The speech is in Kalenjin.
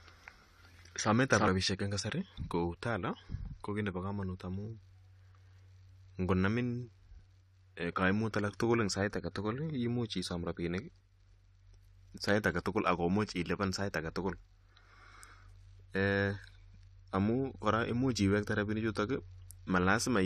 Sometab rabishek en kasari kou Tala ko kiit nebo komonut amun ng'onamin kaimut aketukul anan sait aketukul imuch isom rabinik sait aketukul ak ko imuch iliban sait aketukul Um amuun kora imuch iwekte rabinichutok ii, malasima